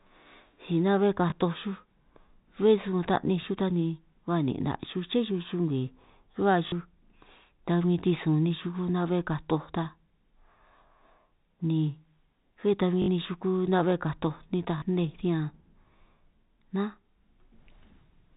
ni na'be katoj xuj, bé sun ta 'ninj xuj ta ni ba ni'na' xuj ché xuj xungwii ruhua xuj, ta huin tisisun nej xuku na'be katoj ta ni bé ta huin nej xuku na'be katoj nitaj nnej riñan nán,